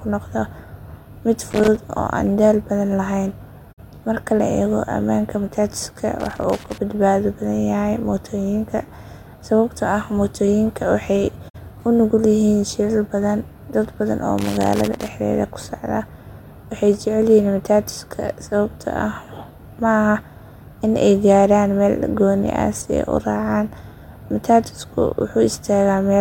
noqdo mid fudud oo aan daal badan lahayn. Marka la eego ammaanka, matatusku waxa uu ka badbaado badan yahay mootooyinka, sababtoo ah mootooyinka waxay u nugul yihiin shilal badan. Dad badan oo magaalada dhexdeeda ku socda waxay jecel yihiin matatuska sababtoo ah maaha in ay gaadhaan meel gooni ah si ay u raacaan, matatusku wuxuu istaagaa meelo